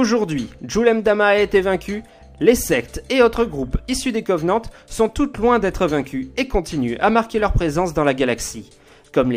aujourd'hui Julem Dama a été vaincu, les sectes et autres groupes issus des Covenants sont toutes loin d'être vaincus et continuent à marquer leur présence dans la galaxie, comme les